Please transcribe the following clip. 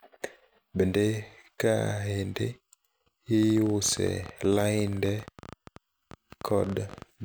bende kaende iuse lainde kod